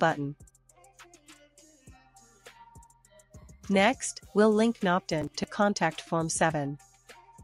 button. Next, we'll link Noptin to Contact Form 7.